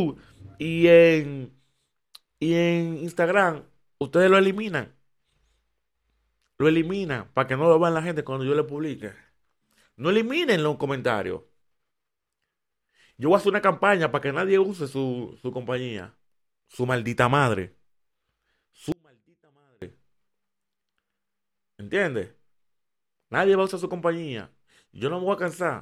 y en, y en Instagram, ustedes lo eliminan. Lo eliminan para que no lo vean la gente cuando yo le publique. No eliminen los comentarios. Yo voy a hacer una campaña para que nadie use su, compañía. Su maldita madre. Su ¿Entiendes? Nadie va a usar su compañía. Yo no me voy a cansar.